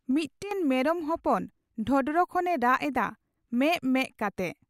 ᱵᱢᱤᱫ ᱴᱮᱱ ᱢᱮᱨᱚᱢ ᱦᱚᱯᱚᱱ ᱰᱚᱸᱰᱷᱨ ᱠᱷᱚᱱ ᱮ ᱨᱟᱜ ᱮᱫᱟ ᱢᱮᱜᱽ ᱢᱮᱽ ᱠᱟᱛᱮ ᱾